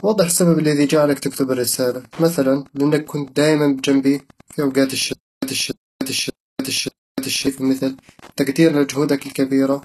"وضح السبب الذي جعلك تكتب الرسالة، مثلاً: "لأنك كنت دايمًا بجانبي في أوقات الشدة ولطيفة، مثل: "تقدير لجهودك الكبيرة،